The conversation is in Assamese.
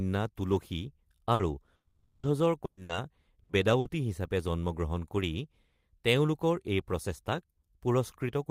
কন্যা তুলসী আৰু কুশধ্বজৰ কন্যা বেদাৱতী হিচাপে জন্ম গ্ৰহণ কৰি তেওঁলোকৰ এই প্ৰচেষ্টাক পুৰস্কৃত